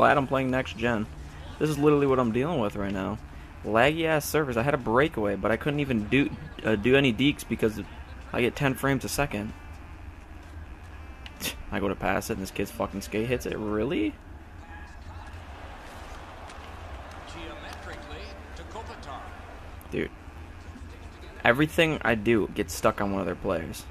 Glad I'm playing next gen. This is literally what I'm dealing with right now. Laggy ass servers. I had a breakaway, but I couldn't even do uh, do any dekes because I get 10 frames a second. I go to pass it, and this kid's fucking skate hits it. Really? Dude. Everything I do gets stuck on one of their players.